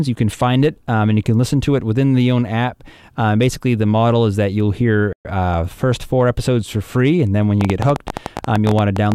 you can find it um, and you can listen to it within the own app. Uh, basically, the model is that you'll hear uh, first four episodes for free, and then when you get hooked, um, you'll want to download